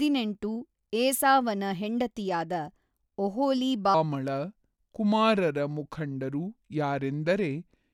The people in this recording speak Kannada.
ಹದಿನೆಂಟು ಏಸಾವನ ಹೆಂಡತಿಯಾದ ಒಹೊಲೀಬಾಮಳ ಕುಮಾರರ ಮುಖಂಡರು ಯಾರಂದರೆ